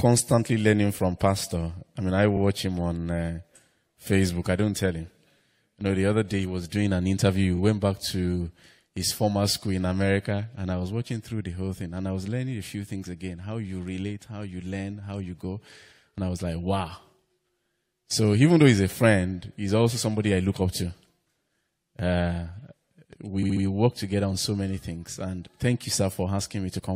constantly learning from Pastor. I mean, I watch him on uh, Facebook. I don't tell him. You know, the other day he was doing an interview. He went back to his former school in America, and I was watching through the whole thing, and I was learning a few things again: how you relate, how you learn, how you go. And I was like, wow. So even though he's a friend, he's also somebody I look up to. Uh, we work together on so many things. And thank you, sir, for asking me to come